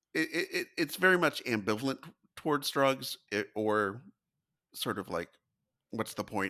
it, it, it's very much ambivalent towards drugs it, or sort of like what's the point